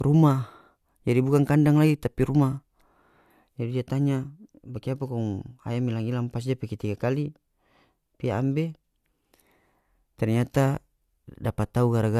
rumah jadi bukan kandang lagi tapi rumah jadi dia tanya bakiapa kong ayam ilang-ilang pas depe ketiga kali pi ambe ternyata dapa tau